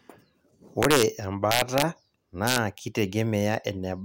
ore ebaata naa kitegemea eneba